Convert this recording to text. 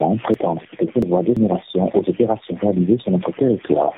prévoit d’étendre cette exonération aux opérations réalisées sur notre territoire.